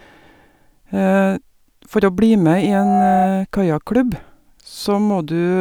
For å bli med i en kajakklubb så må du